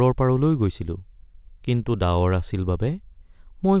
পাৰলৈ গৈছিলো, কিন্তু ডাৱৰ আছিল বাবে মই